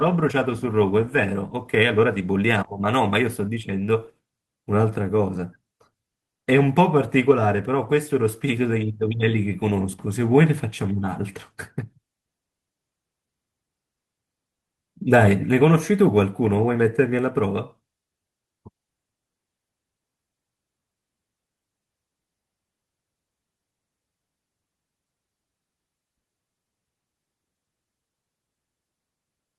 sarò bruciato sul rogo, è vero, ok, allora ti bolliamo, ma no, ma io sto dicendo un'altra cosa. È un po' particolare, però questo è lo spirito degli indovinelli che conosco. Se vuoi ne facciamo un altro. Dai, ne conosci tu qualcuno? Vuoi mettermi alla prova?